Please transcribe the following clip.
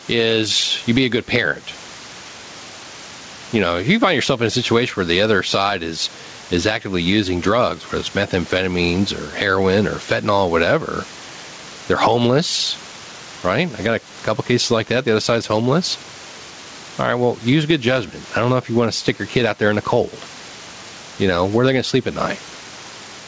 is you be a good parent you know, if you find yourself in a situation where the other side is is actively using drugs, whether it's methamphetamines or heroin or fentanyl, or whatever, they're homeless, right? I got a couple cases like that. The other side's homeless. All right, well, use good judgment. I don't know if you want to stick your kid out there in the cold. You know, where are they going to sleep at night?